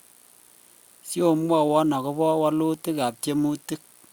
Sio mwaiwo akobo walutik ab temutik